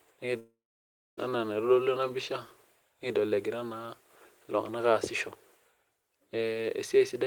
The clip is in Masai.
enaa enaitodolu ena pisha, nikidol ekira naa iltunganak aasisho. Esiai sidai